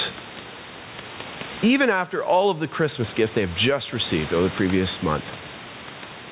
even after all of the Christmas gifts they have just received over the previous month.